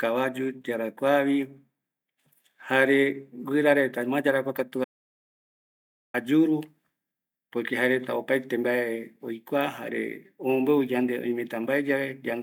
kavayu yarakuavi, jare guira reta yarakuakatuva ayuru, jaereta opaete mbae oikua, jare omombeu yande oimeta mbae yave,